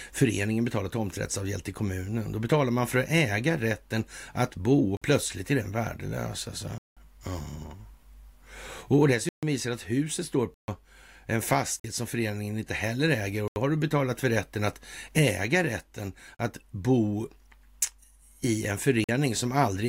föreningen betalar tomträttsavgäld till kommunen. Då betalar man för att äga rätten att bo och plötsligt är den värdelös. Alltså. Oh. Och dessutom visar det att huset står på en fastighet som föreningen inte heller äger och då har du betalat för rätten att äga rätten att bo i en förening som aldrig